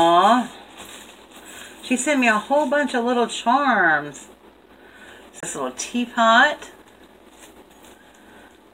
Aww. She sent me a whole bunch of little charms. Sent this little teapot.